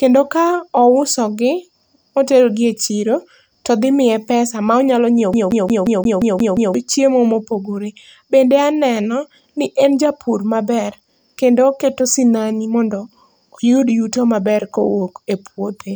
Kendo ka ouso gi oterogi e chiro to dhi miye pesa monyiew chiemo ma opogore .Bende aneno ni en japur maber kendo oketo sinani mondo oyud yuto maber kowuok e puothe